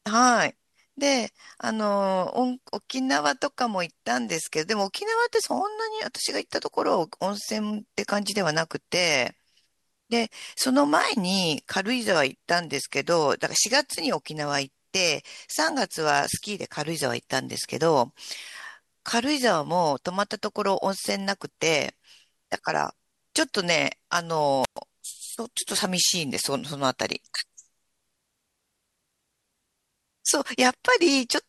はい。で、あの、おん沖縄とかも行ったんですけど、でも沖縄ってそんなに私が行ったところは温泉って感じではなくて、で、その前に軽井沢行ったんですけど、だから4月に沖縄行って、3月はスキーで軽井沢行ったんですけど、軽井沢も泊まったところ温泉なくて、だから、ちょっとね、あの、そ、ちょっと寂しいんです、その、そのあたり。そう、やっぱりちょっ